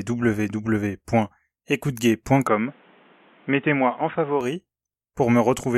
www.écoutegay.com. Mettez-moi en favori pour me retrouver